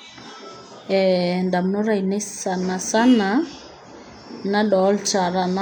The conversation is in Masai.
ee ndamunot ainei sana sana nadolta tenakata